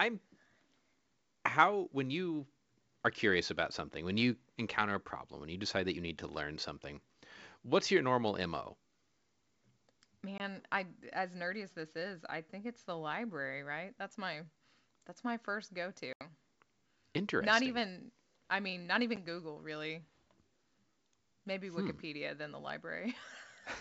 am how when you are curious about something, when you encounter a problem, when you decide that you need to learn something, what's your normal MO? Man, I as nerdy as this is, I think it's the library, right? That's my that's my first go to. Interesting. Not even I mean, not even Google really. Maybe hmm. Wikipedia, hmm. then the library.